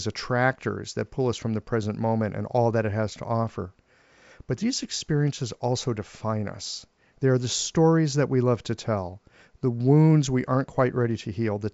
attractors that pull us from the present moment and all that it has to offer. But these experiences also define us. They are the stories that we love to tell, the wounds we aren't quite ready to heal, the